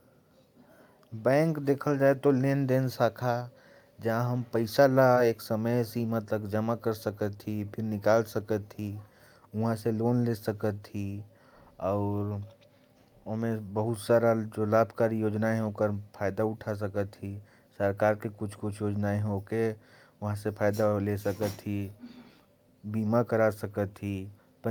बैंक को देखा जाए तो यह लेन-देन की शाखा होती है। यहां हम निश्चित समय तक पैसा जमा कर सकते हैं, सरकार की योजनाओं का लाभ उठा सकते हैं, लोन ले सकते हैं, काम में या व्यापार में पैसा लगा सकते हैं, और